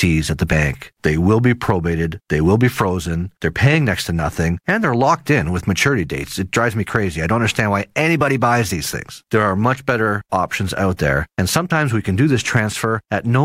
at the bank. They will be probated, they will be frozen, they're paying next to nothing, and they're locked in with maturity dates. It drives me crazy. I don't understand why anybody buys these things. There are much better options out there, and sometimes we can do this transfer at no